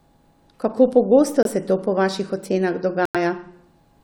Kako pogosto se to po vaših ocenah dogaja?